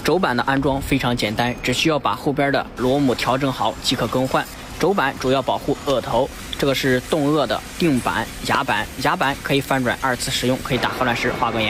轴板的安装非常简单，只需要把后边的螺母调整好即可更换。轴板主要保护颚头，这个是动颚的定板、牙板，牙板可以翻转二次使用，可以打荷卵石、花岗岩。